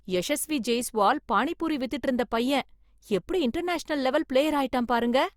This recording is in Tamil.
யஷஸ்வி ஜெய்ஸ்வால் பானிபூரி வித்திட்டு இருந்த பையன் எப்படி இன்டர்நேஷனல் லெவல் பிளேயர் ஆயிட்டான் பாருங்க!